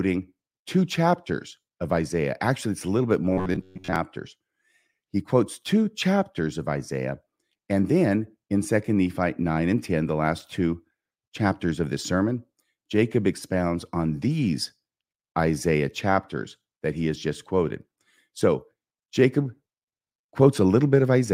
quoting two chapters of Isaiah. Actually, it's a little bit more than two chapters. He quotes two chapters of Isaiah. And then in 2 Nephi 9 and 10, the last two chapters of this sermon, Jacob expounds on these Isaiah chapters that he has just quoted. So Jacob quotes a little bit of